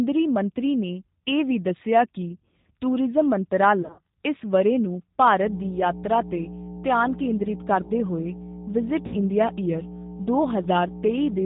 ਕੇਂਦਰੀ ਮੰਤਰੀ ਨੇ ਇਹ ਵੀ ਦੱਸਿਆ ਕਿ ਟੂਰਿਜ਼ਮ ਮੰਤਰਾਲਾ ਇਸ ਵਰ੍ਹੇ ਨੂੰ ਭਾਰਤ ਦੀ ਯਾਤਰਾ ਤੇ ਧਿਆਨ ਕੇਂਦ੍ਰਿਤ ਕਰਦੇ ਹੋਏ ਵਿਜਿਟ ਇੰਡੀਆ ਇਯਰ ਦੋ ਹਜ਼ਾਰ ਤੇਈ ਦੇ